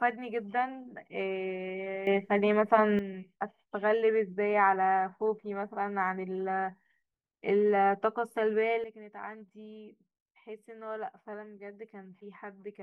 فادني جدا آه، خليني مثلا أتغلب ازاي على خوفي مثلا عن الطاقة السلبية اللي كانت عندي بحس ان هو لأ فعلا بجد كان في حد